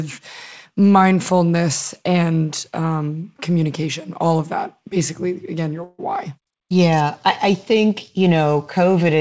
mindfulness and um, communication? All of that, basically, again, your why. Yeah, I, I, think, you know, COVID